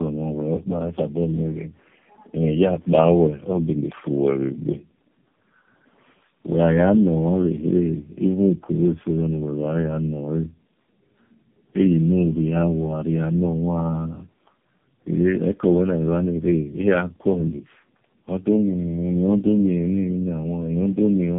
no-huemhonwe ohokpa gasabor yakpa we nofuwebhe gbe uweghaya nomhanbhehehe even ikoluoso ro nuwe yan ne eyenurit awe ria owman ekowe nahiabhare egha call ilenodomieunona